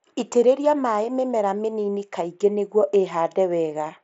Itĩrĩria maĩ mĩmera mĩnini kaingĩ nĩguo ĩhande wega